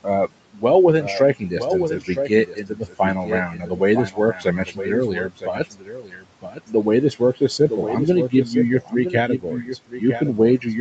Uh, well within striking distance as we get into the final round. Now, the way this works, I mentioned it earlier, but the way this works is simple. I'm going to give you your three categories. You can wager your